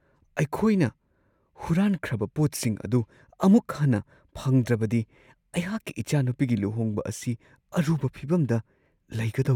ꯑꯩꯈꯣꯏꯅ ꯍꯨꯔꯥꯟꯈ꯭ꯔꯕ ꯄꯣꯠꯁꯤꯡ ꯑꯗꯨ ꯑꯃꯨꯛ ꯍꯟꯅ ꯐꯪꯗ꯭ꯔꯕꯗꯤ, ꯑꯩꯍꯥꯛꯀꯤ ꯏꯆꯥꯅꯨꯄꯤꯒꯤ ꯂꯨꯍꯣꯡꯕ ꯑꯁꯤ ꯑꯔꯨꯕ ꯐꯤꯚꯝꯗ ꯂꯩꯒꯗꯧꯔꯤ